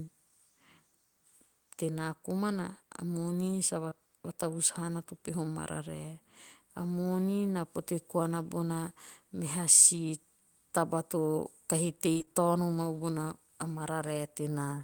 te naa komana. a moni sa vatavus haana to peha mararae tenaa.